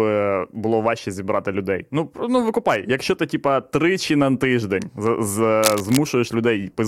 е, було важче зібрати людей. Ну ну викупай, якщо ти, типа, тричі на тиждень з- з- змушуєш людей